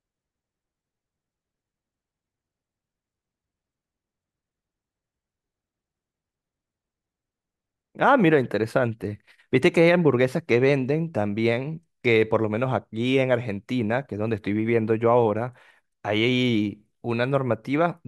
Ah, mira, interesante. Viste que hay hamburguesas que venden también, que por lo menos aquí en Argentina, que es donde estoy viviendo yo ahora, hay una normativa